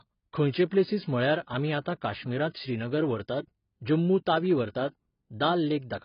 खंयचे प्लेसीस म्हळ्यार आमी आतां काश्मीरांत श्रीनगर व्हरतात, जम्मू तावी व्हरतात, दाल लेक दाखयतात